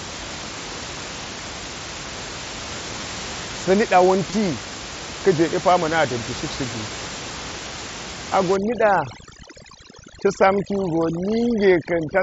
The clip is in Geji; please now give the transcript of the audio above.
Sa̱ niɗa wonti ka̱ jwe de pa ma̱ naa da̱nti suksi ju. A gon nida ta sam ki wugo nige ka̱n ta